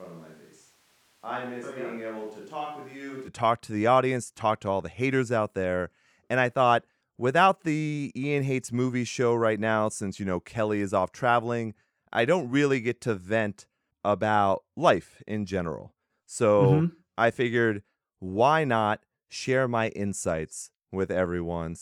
of my face. I miss oh, yeah? being able to talk with you, to talk to the audience, talk to all the haters out there. And I thought, without the Ian Hates movie show right now, since, you know, Kelly is off traveling, I don't really get to vent about life in general. So mm-hmm. I figured, why not share my insights with everyone?